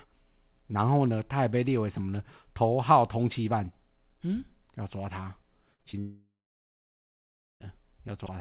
然后呢，他也被列为什么呢？头号通缉犯，嗯，要抓他，警的，要抓